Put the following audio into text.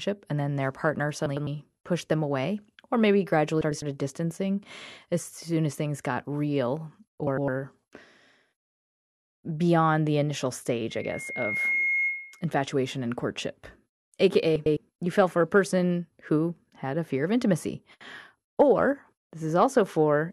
and then their partner suddenly pushed them away or maybe gradually started distancing as soon as things got real or beyond the initial stage, I guess, of infatuation and courtship. AKA, you fell for a person who had a fear of intimacy. Or, this is also for